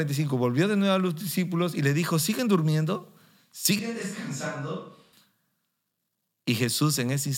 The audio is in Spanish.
45, volvió de nuevo a los discípulos y le dijo, ¿siguen durmiendo? ¿Siguen descansando? Y Jesús en ese